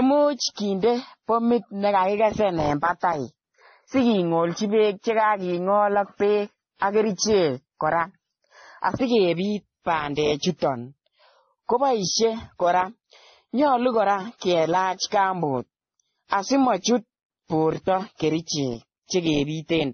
.Imuch kindee bomit nekakikesen en batai, sikongolchi beek chekakingool ak beek ak kerichek kora. Asikebit bandechutok koboishie kora nyolu kora kelach kambut, asimochut bortoo kerichek chekebiten